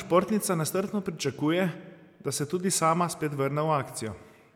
športnica nestrpno pričakuje, da se tudi sama spet vrne v akcijo.